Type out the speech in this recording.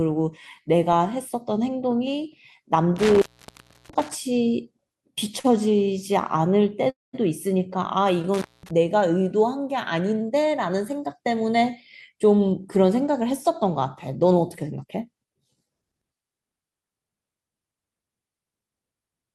그리고 내가 했었던 행동이 남들한테 똑같이 비춰지지 않을 때도 있으니까 아 이건 내가 의도한 게 아닌데라는 생각 때문에 좀 그런 생각을 했었던 것 같아. 너는 어떻게 생각해?